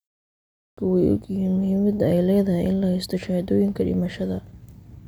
way ogyihiin muhiimadda ay leedahay in la haysto shahaadooyinka dhimashada.